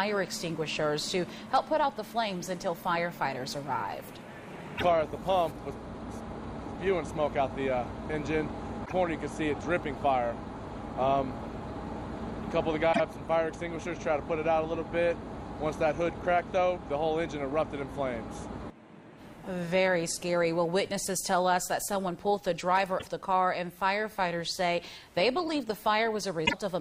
extinguishers to help put out the flames until firefighters arrived. car at the pump was spewing smoke out the uh, engine corner you can see it dripping fire. Um, a couple of the grabbed some fire extinguishers, try to put it out a little bit. Once that hood cracked though, the whole engine erupted in flames. Very scary. Well, witnesses tell us that someone pulled the driver the car, and firefighters say they believe the fire was a result of a